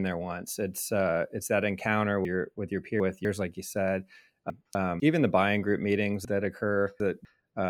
there once. It's uh, it's that encounter with your with your peers, like you said. Um, even the buying group meetings that that occur, uh,